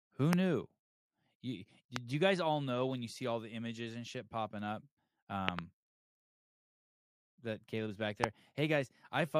Who knew? You, you guys all know when you see all the images and shit popping up um, that Caleb's back there. Hey guys, I fuck